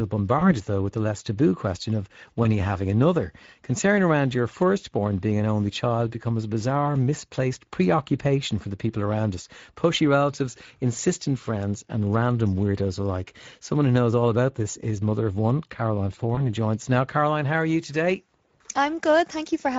bombarded though with the less taboo question of when you're having another. Concern around your firstborn being an only child becomes a bizarre, misplaced preoccupation for the people around us. Pushy relatives, insistent friends and random weirdos alike. Someone who knows all about this is mother of one, Caroline Foran, joins us now. Caroline, how are you today? I'm good. Thank you for